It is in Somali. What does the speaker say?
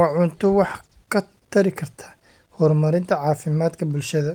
waa cunto wax ka tari karta horumarinta caafimaadka bulshada.